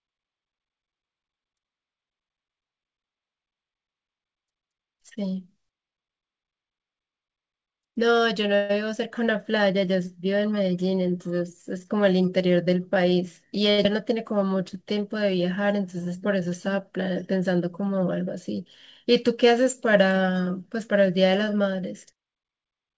Sí. No, yo no vivo cerca de una playa, yo s- vivo en Medellín, entonces es como el interior del país. Y ella no tiene como mucho tiempo de viajar, entonces por eso estaba pla- pensando como algo así. ¿Y tú qué haces para, pues, para el Día de las Madres?